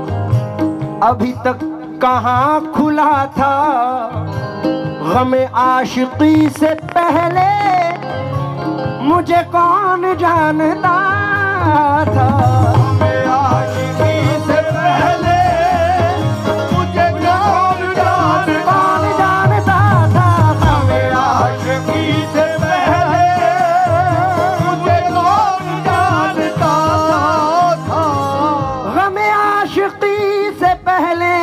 अभी तक कहाँ खुला था गमे आशिकी से पहले मुझे कौन जानता था